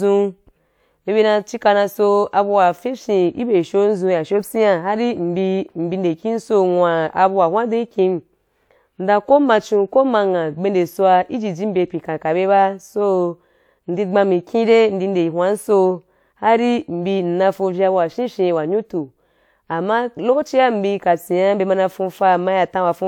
zun i bí chika na so abu wa fyen fyen i bya asho andzum ya asho abuyín harí mbi andzum ya asho abuyian hari mbi mbi nde kín so ngwan abu wa hwan du i kím ndan ko mma chu ko mma nghan be nde soa i jijim bye i pen kan kan be ba so ndi gba mikin de ndi nde a hwan i soo hari mbi naa fo vya abu wa fyen fyen ba a nyutu ama lokoci mbi kapya bye ma na fuufa mma ya tan wa